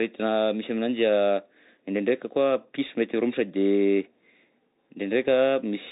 aretina misy aminanjy, a indraindraika koa piso mety ho romotra de ndraindraika misy